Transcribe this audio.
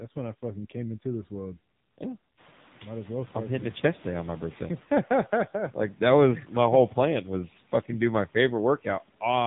That's when I fucking came into this world. Yeah. Might as well. I'm hitting a chest day on my birthday. like that was my whole plan was to fucking do my favorite workout